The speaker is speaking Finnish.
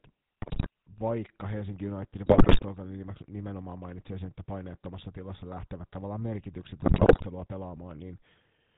vaikka Helsinki Unitedin valmistolta niin nimenomaan mainitsee sen, että paineettomassa tilassa lähtevät tavallaan merkityksetöntä ottelua pelaamaan, niin